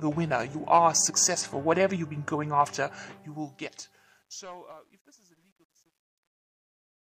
the winner. You are successful. Whatever you've been going after, you will get. So uh, if this is a legal decision, it's going to go in your favor, and